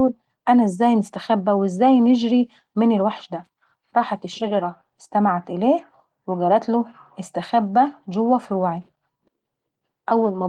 بيلحن